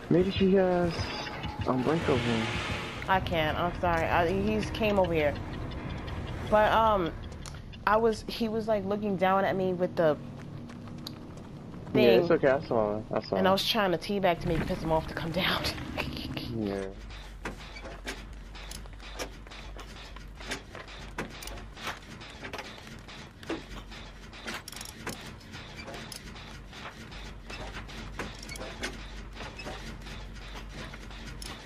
Maybe she has... Um, Blank over here. I can't. I'm sorry. I, he's came over here. But, um... I was... He was, like, looking down at me with the Thing. Yeah, it's okay. I saw him. I saw And I was trying to teabag to make piss him off to come down. yeah.